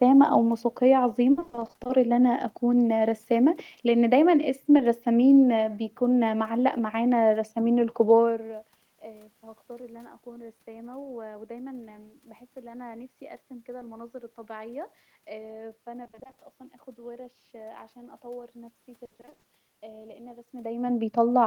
رسامه أو موسيقيه عظيمه ف هختار أن انا اكون رسامه لأن دايما اسم الرسامين بيكون معلق معانا ااا الرسامين الكبار ف هختار أن انا اكون رسامه ودايما بحس أن انا نفسي ارسم كدا المناظر الطبيعيه ااا ف انا بدأت اصلا اخد ورش عشان أطور نفسي في الرسم لأن للرسم دايما بيطلع